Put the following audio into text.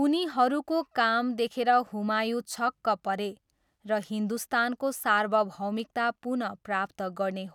उनीहरूको काम देखेर हुमायूँ छक्क परे र हिन्दुस्तानको सार्वभौमिकता पुनः प्राप्त गर्ने